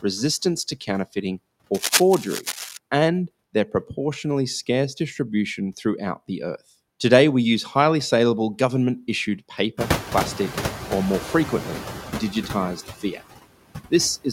resistance to counterfeiting or forgery, and their proportionally scarce distribution throughout the earth. Today, we use highly saleable government issued paper, plastic, or more frequently, digitized fiat. This is